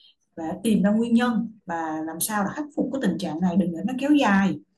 và tìm ra nguyên nhân và làm sao là khắc phục cái tình trạng này đừng để nó kéo dài